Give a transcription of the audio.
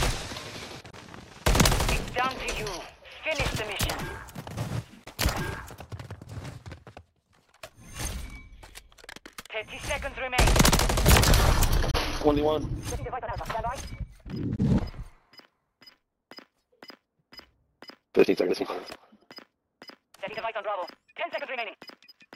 It's down to you. Finish the mission. Thirty seconds remain. Twenty-one. Fifteen seconds. Setting device on Bravo. Ten seconds remaining.